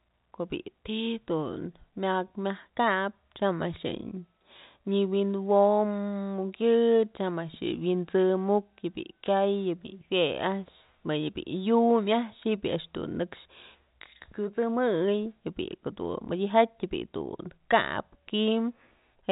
ko'o bi'i ti dun myaj kabë, tyam axjë nyëwi'in womukyë tyaj a'ax je'e wi'insëmuk bi'i kyay bi'i jue a'ax më yë bi'i yum a'axën ji'ib bi'a a'ax nëkx kyusëmëy je'e bi'i jedun mëdyë jatyë dun kap kymbë